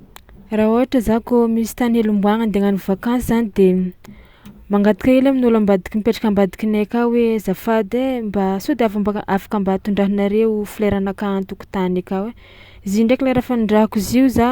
Raha ôhatra za kôa misy tany hely omboagna andeha hagnano vakansy zany de mangataka hely amin'ôlo ambadiky mipetraka ambadikinay aka hoe: zafady ai mba sao de avy mbôka afaka mba tondrahanareo foleranakahy an-tokotany akao, zio ndraiky lera fanondrahako zio za